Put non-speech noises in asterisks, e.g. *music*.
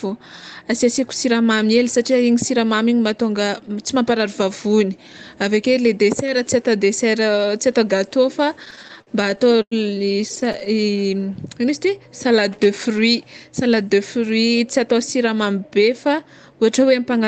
asiasiako siramamy hely satria igny siramamy igny mahatonga tsy mamparary vavony aveke le desera tsy atao gatô fa ata i *hesitation* ina ma izy ty salade de fruit salade de fruit tsy atao siramamy be fa ohatra hoe ampagnarahana